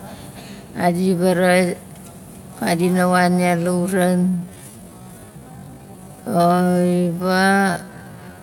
madi zi varaxaai madi na wan ya lauran o ifa